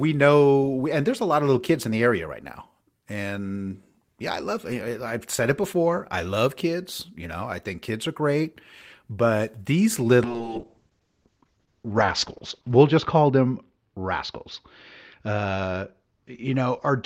we know, and there's a lot of little kids in the area right now. And yeah, I love, I've said it before. I love kids. You know, I think kids are great. But these little rascals, we'll just call them rascals, uh, you know, are